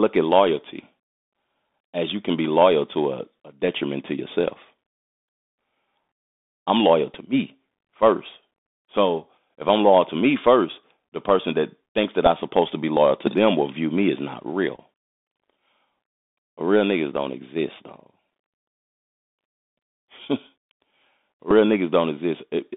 look at loyalty as you can be loyal to a, a detriment to yourself. I'm loyal to me first. So if I'm loyal to me first, the person that thinks that I'm supposed to be loyal to them will view me as not real. Real niggas don't exist, though. Real niggas don't exist. In